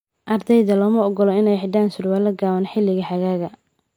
Ardayda looma ogola inay xidhaan surwaal gaaban xilliga xagaaga.